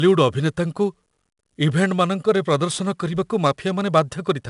ବଲିଉଡ ଅଭିନେତାଙ୍କୁ ଇଭେଣ୍ଟମାନଙ୍କରେ ପ୍ରଦର୍ଶନ କରିବାକୁ ମାଫିଆମାନେ ବାଧ୍ୟ କରିଥାନ୍ତି।